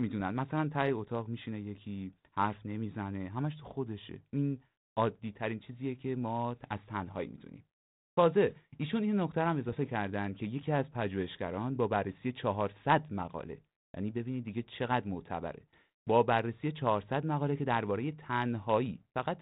میدونن مثلا تای اتاق میشینه یکی حرف نمیزنه همش تو خودشه این عادی ترین چیزیه که ما از تنهایی میدونیم تازه ایشون این نکته هم اضافه کردن که یکی از پژوهشگران با بررسی 400 مقاله یعنی ببینید دیگه چقدر معتبره با بررسی 400 مقاله که درباره تنهایی فقط